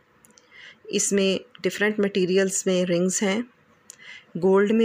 इसमें different materials में rings हैं गोल्ड में